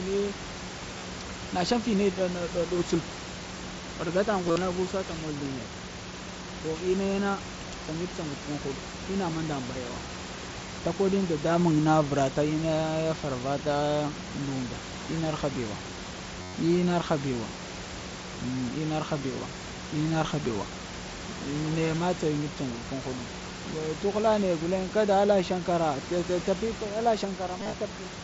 shaŋfine na shaŋfine ɗo-ɗo-ɗotsəl na ɗəgatol na gu sata mol daŋ yarwa. To naye na tsa ŋib tsa ŋguɗufuɗ huɗ, inna mandaŋ baya wo. Takoɗ yiŋ dadamuŋ na vəra ta ina ya fara vata ndu nda ina rəha bewo, inarha bewa, inar rna bewa, inarrhabewa naya ma tsanəp tsa ŋguɗufun huɗ. To ghla na guleŋ kada all shankara t'-t’ tapita alla shankara ma ta